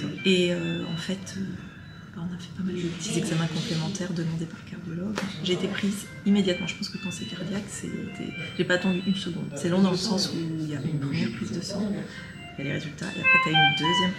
Et euh, en fait. Euh, on a fait pas mal de petits examens complémentaires demandés par cardiologue. J'ai été prise immédiatement. Je pense que quand c'est cardiaque, j'ai pas attendu une seconde. C'est long dans le sens où il y a une première prise de sang, il y a les résultats, et après tu as une deuxième